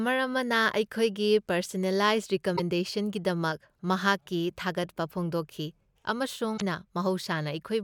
ꯑꯃꯅ ꯑꯩꯈꯣꯏꯒꯤ ꯄꯔꯁꯅꯦꯂꯥꯏꯖꯗ ꯔꯤꯀꯃꯦꯟꯗꯦꯁꯟꯒꯤꯗꯃꯛ ꯃꯍꯥꯛꯀꯤ ꯊꯥꯒꯠꯄ ꯐꯣꯡꯗꯣꯛꯈꯤ ꯑꯃꯁꯨꯡ ꯃꯁꯤꯅ ꯃꯍꯧꯁꯥꯅ ꯑꯩꯈꯣꯏꯕꯨ